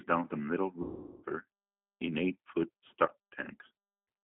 down the Middle Loup River in eight foot stock tanks.